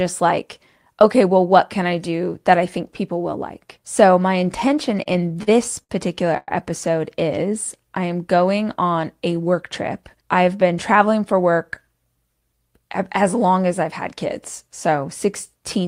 just like, okay, well, what can I do that I think people will like? So, my intention in this particular episode is I am going on a work trip. I've been traveling for work as long as I've had kids. So 16